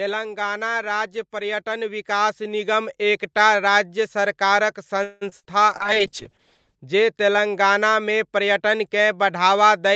तेलङ्गाना राज्य पर्यटन विकास निगम एक टा राज्य सरकारक संस्था अछि जे तेलङ्गानामे पर्यटनकेँ बढ़ावा